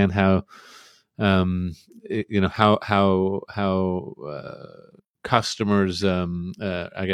how, um, it, you know, how, how, how, uh, customers um, uh, i